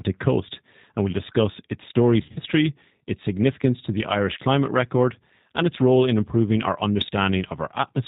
coast, and we'll discuss its storied history, its significance to the Irish climate record, and its role in improving our understanding of our